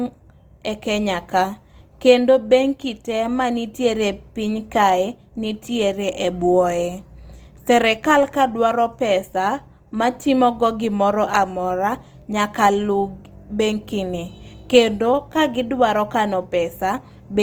e Kenya ka kendo benki te manitiere piny kae nitiere e bwoye. Serikal kawdwaro pesa matimo go gimoro amora nyaka luw bengi ni kendo ka gidwaro kano pesa be